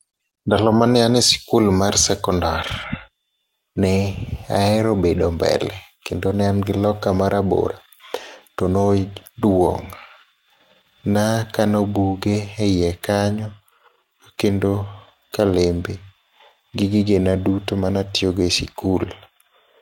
Ndalo mane an e sikul mar secondar, ne ahero bedo mbele kendo ne angi locker marabora to noduong', nakano buge e iye kanyo, kendo kalembe, gi gigena duto mane atiyogo e skul,